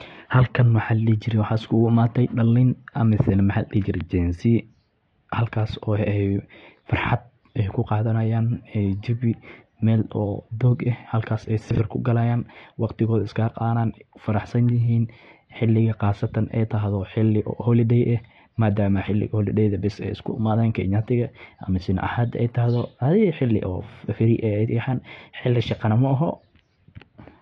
Maalin qorrax leh oo fasax ah, qoyskeygu wuxuu go’aansaday inuu safar dheer ku aado xeebta si aan waqti fiican wada qaadanno oo aan uga nasto hawsha maalinlaha ah. Waxaan ku bilaawnay safarka subaxdii aroortii, iyadoo dhammaan xubnaha qoyska ay diyaar u ahaayeen inay ka faa’iideystaan maalintaas quruxda badan. Caruurta waxay wateen ciyaaro iyo alaabo lagu madadaasho.